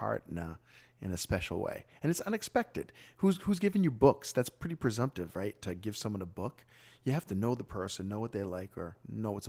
heart in a special way. And it's unexpected. Who's who's giving you books? That's pretty presumptive, right? To give someone a book, you have to know the person, know what they like, or know what's